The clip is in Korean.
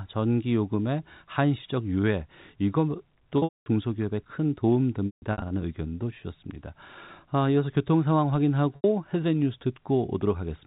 전기요금의 한시적 유예, 이거 것도 중소기업에 큰 도움 됩니다라는 의견도 주셨습니다. 아, 이어서 교통 상황 확인하고 헤드라인 뉴스 듣고 오도록